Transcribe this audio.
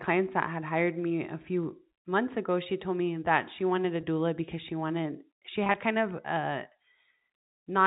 clients that had hired me a few months ago, she told me that she wanted a doula because she wanted, she had kind of a not